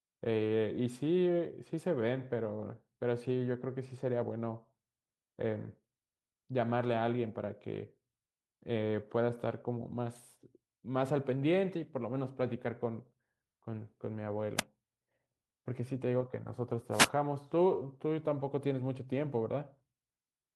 Eh, y sí, sí se ven, pero, pero sí, yo creo que sí sería bueno em, llamarle a alguien para que eh, pueda estar como más, más al pendiente y por lo menos platicar con, con, con mi abuela. Porque sí te digo que nosotros trabajamos. Tú, tú tampoco tienes mucho tiempo, ¿verdad?